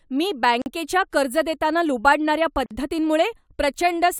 मी बँकेच्या कर्ज देताना लुबाडणाऱ्या पद्धतींमुळे प्रचंड